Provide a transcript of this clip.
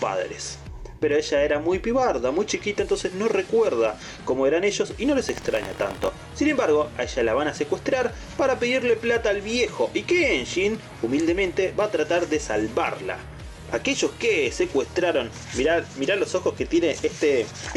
padres pero ella era muy pibarda, muy chiquita, entonces no recuerda cómo eran ellos y no les extraña tanto. Sin embargo, a ella la van a secuestrar para pedirle plata al viejo y que humildemente, va a tratar de salvarla. Aquellos que secuestraron, mirad, los ojos que tiene este,